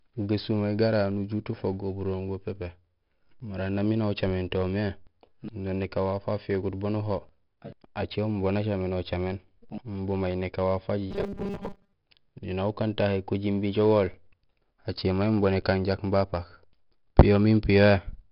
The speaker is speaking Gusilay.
Gasumay gara aan ujut ufook go burongo pépé mara nang miin aw ucamintool mé noon nékaan waaf wafégut boon nuho acé umubo nacaménol caméén umubo may nékaan waaf wajajak bun ho éni aw ukaan tahé koji imbi jogool écé may umubo nakaan jak imbu apaak piyo min piyohé